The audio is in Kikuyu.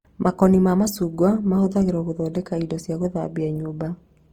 Makoni ma macungwa mahũthagĩrwo gũthondeka indo cia gũthambĩa nyũmba